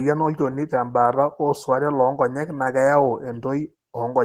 emoyian olchoni tembaata osuaaten loonkonyek na keyau entoi